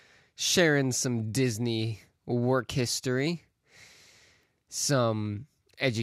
sharing some Disney work history, some